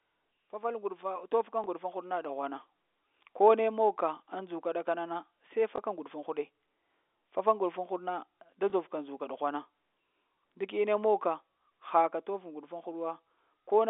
fafal ŋguɗufe tuf ka ŋguɗuf na ɗughwana, ko ne monka ŋ ndzuka ɗa ka na na, se faka ŋguɗuf ŋ-huɗe, fafal ŋguɗufuŋ huɗ na da dzov ka ndzuka ɗughwana. Duk ina munka haka tuf ŋguɗuf wa, ko